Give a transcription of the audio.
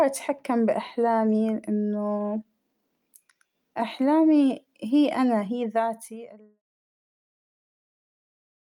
اتحكم باحلامى لانه أحلامى هى أنا هى ذاتى ال او الأشياء اللى أنا نفسى تصير